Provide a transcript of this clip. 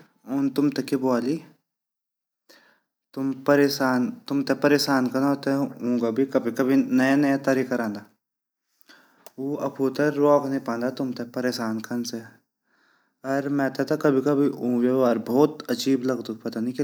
उन तुमते क्या ब्वोली तुमते परेशान कना भी उंगा कभी-कभी नया-नया तरीका रंदा, ऊ अफु ते रोक नई पांडा तुमते परेशान कन से अर मेते ता कभी कभी ऊंगु व्यवहार भोत अजीब लगदु पता नी